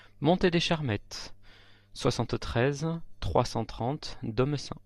Montée des Charmettes, soixante-treize, trois cent trente Domessin